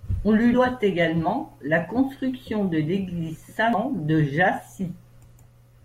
On lui doit également la construction de l’église Saint Jean de Jassy.